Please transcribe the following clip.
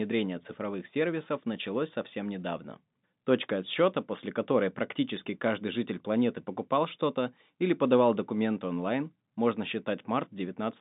внедрение цифровых сервисов началось совсем недавно. Точка отсчета, после которой практически каждый житель планеты покупал что-то или подавал документы онлайн, можно считать март 2019